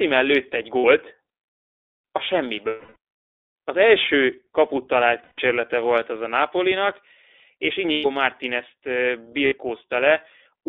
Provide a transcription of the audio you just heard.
lőtt egy gólt a semmiből. Az első kaput talált kísérlete volt az a Napolinak, és Inigo ezt birkózta le,